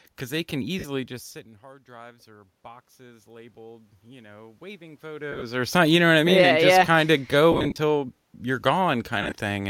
because they can easily just sit in hard drives or boxes labeled, you know, waving photos or something, you know what I mean? Yeah, and just yeah. kind of go until you're gone kind of thing